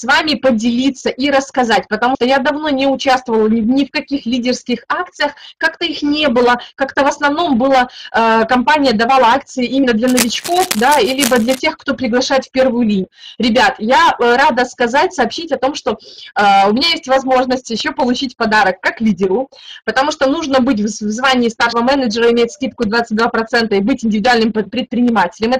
вами поделиться и рассказать, потому что я давно не участвовала ни, в каких лидерских акциях, как-то их не было, как-то в основном была э, компания давала акции именно для новичков, да, и либо для тех, кто приглашает в первую линию. Ребят, я э, рада сказать, сообщить о том, что э, у меня есть возможность еще получить подарок как лидеру, потому что нужно быть в звании старшего менеджера, иметь скидку 22% и быть индивидуальным предпринимателем.